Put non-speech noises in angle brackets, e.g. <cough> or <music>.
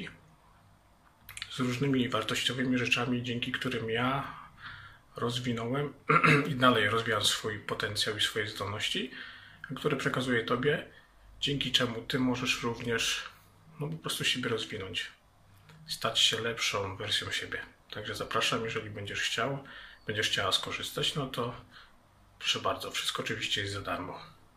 z różnymi wartościowymi rzeczami, dzięki którym ja rozwinąłem <clears throat> i dalej rozwijam swój potencjał i swoje zdolności, które przekazuję Tobie, dzięki czemu Ty możesz również no, po prostu siebie rozwinąć stać się lepszą wersją siebie. Także zapraszam, jeżeli będziesz chciał, będziesz chciała skorzystać, no to proszę bardzo, wszystko oczywiście jest za darmo.